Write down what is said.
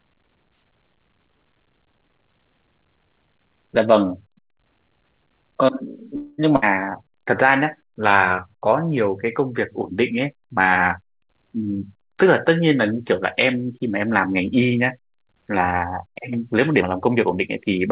dạ vâng còn nhưng mà thật ra nhé là có nhiều cái công việc ổn định ấy mà ừm, tức là tất nhiên là như kiểu là em khi mà em làm ngành y nhá là em nếu mà để mà làm công việc ổn định ấy, thì